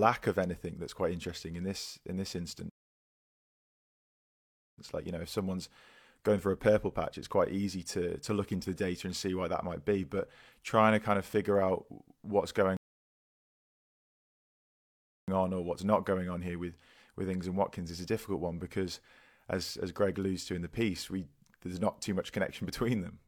lack of anything that's quite interesting in this in this instance. Like you know, if someone's going through a purple patch, it's quite easy to to look into the data and see why that might be. But trying to kind of figure out what's going on or what's not going on here with with Ings and Watkins is a difficult one because, as as Greg alludes to in the piece, we there's not too much connection between them.